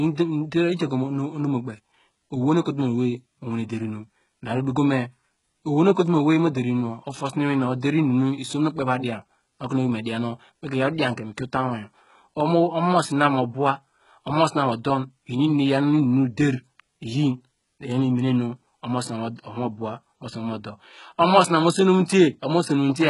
inuderiye ijake onumo kpei owei nu ekotom owei mu wa der inum inam doku me owei nu ekotum owei mu deru inum ofowsene iwinu oder inum nuikpe ba diyan okon ewei me diya nu mikro yaw odianke mi kei utam wor omosi na mu bowa omomosi na odon iyin inum nu iyaw mu iwin inum nu odee iyi iyor nu imenem nu omomosi na ova mu bowa omomosi na mu seminc mu otiye